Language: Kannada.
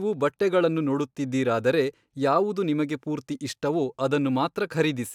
ಬಟ್ಟೆಗಳನ್ನು ನೋಡುತ್ತಿದ್ದೀರಾದರೆ, ಯಾವುದು ನಿಮಗೆ ಪೂರ್ತಿ ಇಷ್ಟವೋ ಅದನ್ನು ಮಾತ್ರ ಖರೀದಿಸಿ.